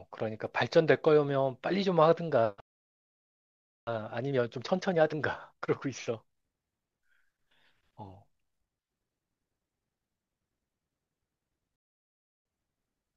그러니까 발전될 거면 빨리 좀 하든가, 아니면 좀 천천히 하든가, 그러고 있어. 어,